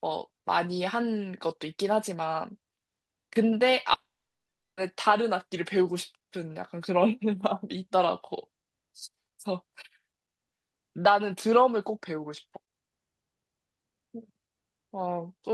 어, 많이 한 것도 있긴 하지만, 근데 나는 다른 악기를 배우고 싶은 약간 그런 마음이 있더라고. 그래서 나는 드럼을 꼭 배우고 싶어. 어, 또